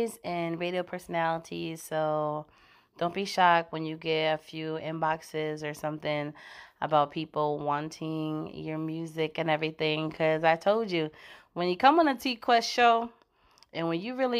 and radio personalities. So don't be shocked when you get a few inboxes or something about people wanting your music and everything. Because I told you, when you come on a T Quest show and when you really